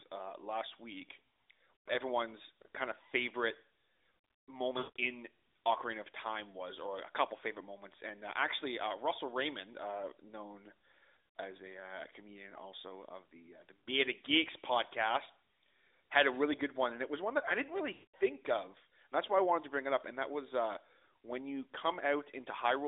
last week everyone's kind of favorite moment in Ocarina of Time was, or a couple favorite moments. And uh, actually, uh, Russell Raymond, uh, known as a uh, comedian also of the uh, the Bearded Geeks podcast, had a really good one, and it was one that I didn't really think of. And that's why I wanted to bring it up. And that was uh, when you come out into Hyrule